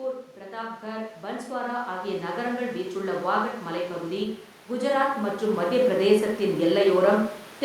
பிரதாப்கர், பன்ஸ்வாரா ஆகிய நகரங்கள் வீற்றுள்ள வாகட் மலைப்பகுதி குஜராத் மற்றும் மத்திய பிரதேசத்தின் எல்லையோரம்